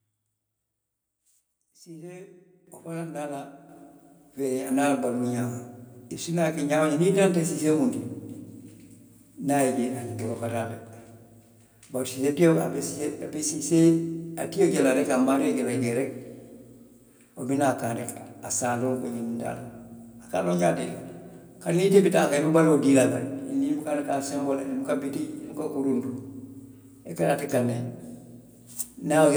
Siisee wo fanaŋ daa la, ee aniŋ a la baluuñaa i si naa ke ñaa woo ñaa, niŋ i dalita siisee miŋ ti. niŋ a ye i je a ka taa le bari siisee tio faŋo a be siiseetio je la a maario je la jee rek wo bi naa kaŋ rek a se a loŋ ñiŋ n taa loŋ a se a loŋ ñaadii le niŋ ite bi taa kaŋ i be baluo dii la a la aduŋ i buka taa a kaŋ senboo la i buka biti i buka kuruntu i taa ate kaŋ ne niŋ a ye wo